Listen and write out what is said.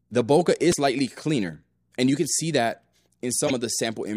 the bokeh is slightly cleaner. And you can see that in some of the sample